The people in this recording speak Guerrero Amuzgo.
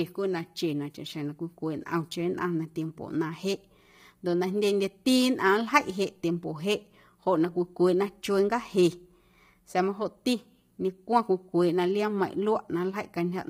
cweꞌ na che chaꞌxjeⁿ na cwicweeꞌ ntꞌomcheⁿ nnꞌaⁿ na tiempo ꞌnaaⁿ jeꞌ ndoꞌ na jndyendyeti nnꞌaⁿ nljeiꞌ jeꞌ tiempo jeꞌ joꞌ na cwicweeꞌna chuee ncaje sa̱a̱ majoꞌti ñecwa cwicweeꞌna liaameiⁿꞌ luaꞌ na nljeiꞌ cantyja